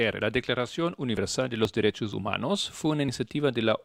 la Declaración Universal de los Derechos Humanos, fue una iniciativa de la